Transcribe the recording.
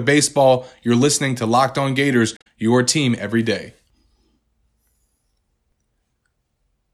baseball. You're listening to Locked On Gators, your team every day.